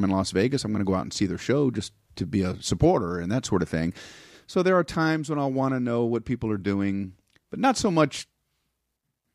in Las Vegas. I'm going to go out and see their show just to be a supporter and that sort of thing. So there are times when I'll want to know what people are doing, but not so much